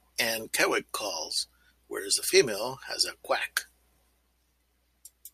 and "cawick" calls, whereas the female has a "quack".